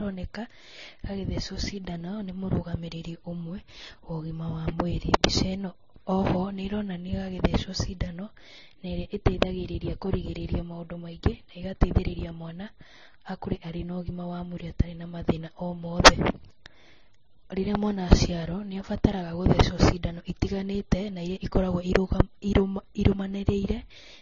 karoneka gagĩthecwo cindano nĩ mũrũgamĩrĩri ũmwe wa ũgima wa mũĩri, mbica ĩno oho nĩ ĩronania gagĩthecwo cindano na ĩrĩa ĩteithagĩrĩria kũrigĩrĩria maũndũ maingĩ na ĩgateithĩrĩria mwana akũre arĩ na ũgima wa mwĩrĩ atarĩ na mathĩna o mothe. Rĩrĩa mwana aciarwo nĩ abataraga gũthecwo cindano itiganĩte na iria ikoragwo irũmanĩrĩire,